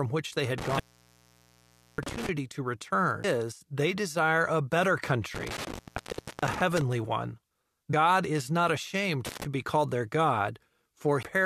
which they had to return. is, they desire a better country, heavenly one. God is not ashamed to be called their God, for prepared